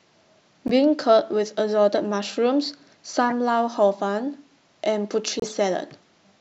Beancurd with Assorted Mushrooms SAM Lau Hor Fun and Putri Salad